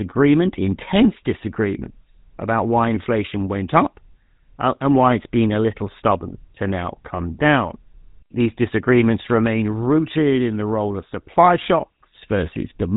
disagreement, intense disagreement, about why inflation went up uh, and why it's been a little stubborn to now come down. These disagreements remain rooted in the role of supply shocks versus